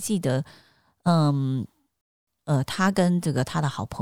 记得，嗯呃，他跟这个他的好朋